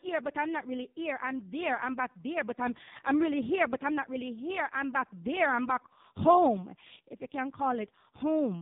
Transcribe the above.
here, but I'm not really here. I'm there. I'm back there, but I'm, I'm really here, but I'm not really here. I'm back there. I'm back home, if you can call it home.